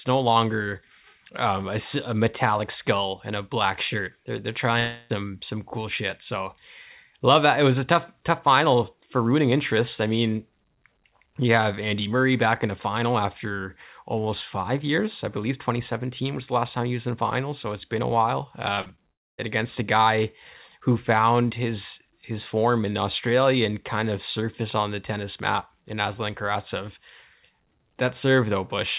no longer um, a, a, metallic skull and a black shirt. They're they're trying some some cool shit. So love that. It was a tough tough final for rooting interests. I mean, you have Andy Murray back in the final after almost five years. I believe 2017 was the last time he was in the final. So it's been a while. Uh, and against a guy who found his his form in Australia and kind of surface on the tennis map in Aslan Karatsev. That serve though, Bush,